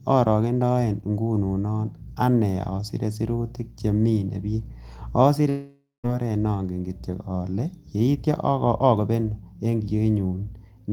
orogendoen ngununon ane asire sirutik che mine bik, asire oret nongen kityok ak yeityo akobenu en kiyoinyun ne